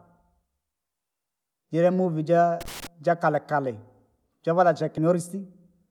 jira muuvi jaa- jakale kale, javala chicknollis